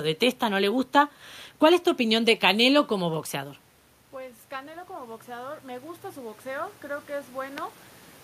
detesta, no le gusta. ¿Cuál es tu opinión de Canelo como boxeador? Pues Canelo como boxeador, me gusta su boxeo, creo que es bueno,